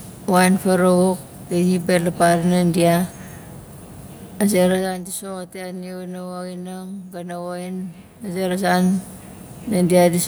wan farauwak gai zi be la para nandia a zera zan di soxot ya nia ga ha woxinang ga ha woxin a zera zan nandia di